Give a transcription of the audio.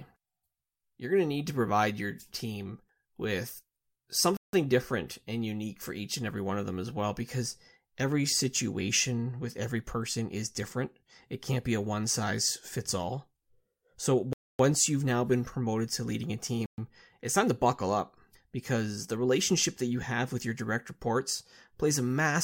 You're going to need to provide your team with something different and unique for each and every one of them as well, because every situation with every person is different. It can't be a one size fits all. So once you've now been promoted to leading a team, it's time to buckle up because the relationship that you have with your direct reports plays a massive